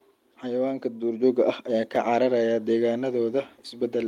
Xayawaanka duurjoogta ah ayaa ka cararaya deegaannadooda isbedelka